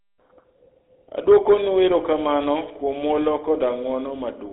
"Aduokonwu erokamano kuom muolo koda ng'uono maduong'.